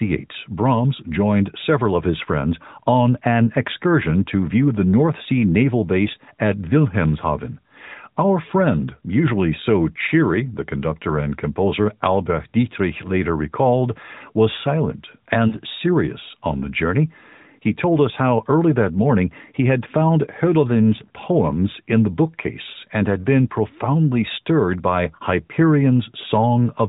Brahms joined several of his friends on an excursion to view the North Sea naval base at Wilhelmshaven. Our friend, usually so cheery, the conductor and composer Albert Dietrich later recalled, was silent and serious on the journey, he told us how early that morning he had found Hölderlin's poems in the bookcase and had been profoundly stirred by Hyperion's Song of